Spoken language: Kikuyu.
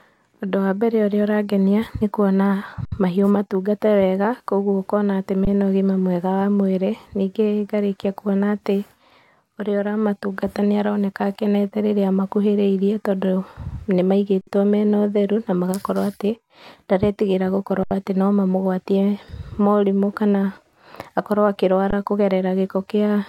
Ũndũ wa mbere ũrĩa ũrangenia nĩ kũona mahiũ matungate wega, koguo ũkona atĩ mena ũgima mwega wa mwĩrĩ, ningĩ ngarĩkia kũona atĩ ũrĩa ũramatungata nĩ aroneka akenete rĩrĩa amakuhĩrĩirie, tondũ nĩmaigĩtwo mena ũtheru na magakorwo atĩ ndaretigĩra gũkorwo atĩ no mamũgwatie morimũ kana akorwo akĩrwara kũgerera gĩko kĩa